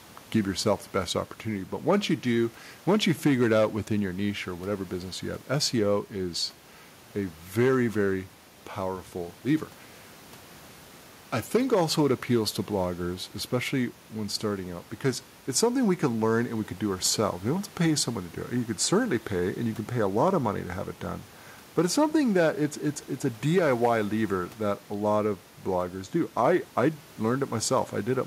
give yourself the best opportunity. But once you do, once you figure it out within your niche or whatever business you have, SEO is a very, very powerful lever. I think also it appeals to bloggers, especially when starting out, because it's something we can learn and we could do ourselves. We don't have to pay someone to do it. You could certainly pay, and you can pay a lot of money to have it done. But it's something that it's it's it's a DIY lever that a lot of bloggers do. I I learned it myself. I did it